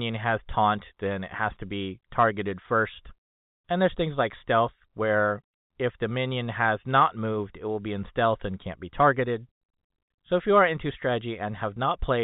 has taunt, then it has to be targeted first. And there's things like stealth, where if the minion has not moved, it will be in stealth and can't be targeted. So if you are into strategy and have not played